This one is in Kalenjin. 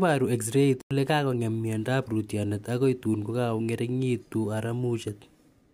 Meparu exrait olekikong'em miando ap rootyonet akoi tuun kakong'ering'itu aramuchet .